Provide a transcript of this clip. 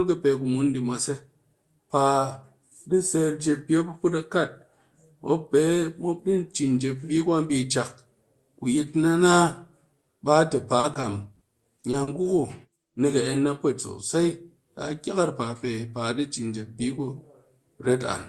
khi npee ku mun di mwase. Paa di serep jep bii, a put a kat, mop pee mop di cin jep bii ku a bii chak ku yit na naa, ɓe a te paa kam, ni a ngu ku ni khi enn pwetsosai, a kyakar paa pe paa di cin jep bii ku ret an